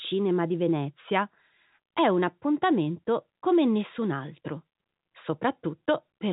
cinema di Venezia è un appuntamento come nessun altro, soprattutto per